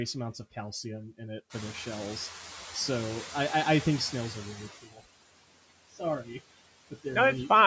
amounts of calcium in it for their shells. So I I, I think snails are really cool. Sorry but they're no, neat. it's fine.